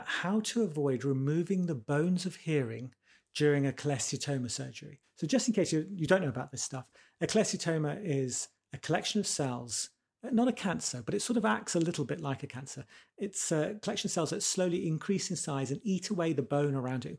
how to avoid removing the bones of hearing during a cholesteatoma surgery. So, just in case you, you don't know about this stuff, a cholesteatoma is a collection of cells, uh, not a cancer, but it sort of acts a little bit like a cancer. It's a collection of cells that slowly increase in size and eat away the bone around it,